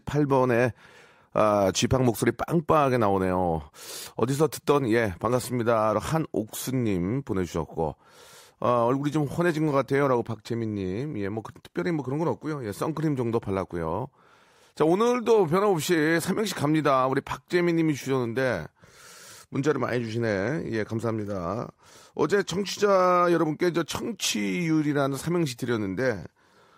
148번에 아, 쥐팡 목소리 빵빵하게 나오네요. 어디서 듣던 예 반갑습니다. 한옥수님 보내주셨고 어, 얼굴이 좀 환해진 것 같아요라고 박재민님 예뭐 그, 특별히 뭐 그런 건 없고요. 예 선크림 정도 발랐고요. 자 오늘도 변함없이 삼행시 갑니다. 우리 박재민님이 주셨는데 문자를 많이 주시네. 예, 감사합니다. 어제 청취자 여러분께 저 청취율이라는 삼명시 드렸는데,